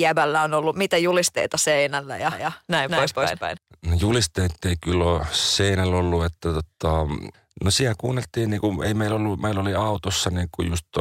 jäbällä on ollut, mitä julisteita seinällä ja näin poispäin. No julisteet ei kyllä ole seinällä ollut, että tota, no siellä kuunneltiin, niin kuin, ei meillä ollut, meillä oli autossa niin kuin just